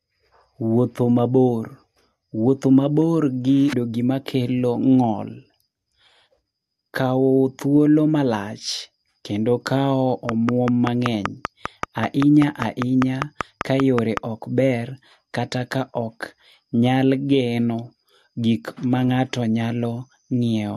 Wuotho mabor. Wuotho mabor gi bedo gimakelo ng'ol. Kawo thuolo malach, kendo kawo omuom mang'eny. Ahinya ahinya, kayore ok ber kata ka ok nyal geno gik mang'ato nyalo ng'iewo.